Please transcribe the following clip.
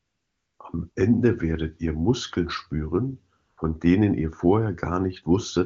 Am Ende werdet ihr Muskeln spüren, von denen ihr vorher gar nicht wusstet,